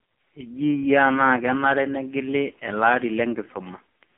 Eji iyie enaa kenare negili elaari lenkisuma?